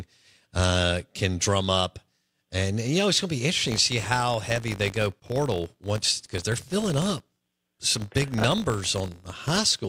uh, can drum up and, you know, it's going to be interesting to see how heavy they go portal once, because they're filling up some big numbers on the high school